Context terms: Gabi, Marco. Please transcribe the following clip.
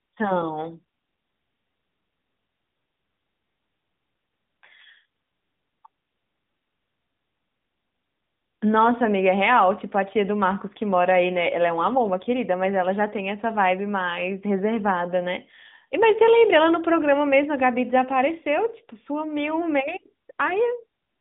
Então, nossa amiga é real, tipo a tia do Marcos que mora aí, né? Ela é um amor, uma querida, mas ela já tem essa vibe mais reservada, né? E mas você lembra, ela no programa mesmo, a Gabi desapareceu, tipo, sumiu um mês. Aí,